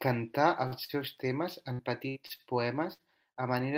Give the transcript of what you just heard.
Cantà els seus temes en petits poemes a manera